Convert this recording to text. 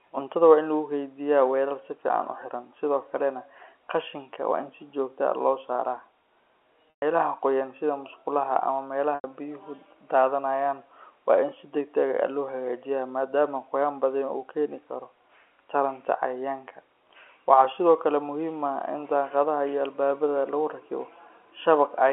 cuntada wa in lagukeydiya walal sifican uxiran, Sidhokale nah qashinka wa in si jogta ah losaraa, melaha goyan sidhe musqulaha ama melaha biyuhu kudadanayan, wa in si dagdag ah lohagajiya, maadama goyan badan ukeni karoo taranta cayayanka, waxa sidhokale muxiim ah in daqadaha iyo albabada laguxiro shabaqa